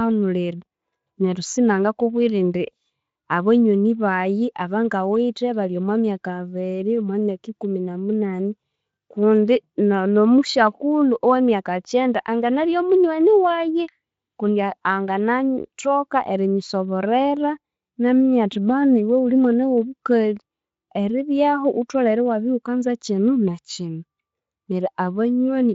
neryo sinangakubwira indi abanywani bayi abangawithe bali omwa myaka abiri, omwa myaka ikumi namunani kundi n'o n'omusyakulhu ow'e myaka kyenda anganabya munywani wayi, kundi anganyi thoka erinyisoborera inaminya athi bwanu iwe wuli mwana w'obukali, eribyaho wutholhere iwabya iwukanza kino n'akino, neryo abanywani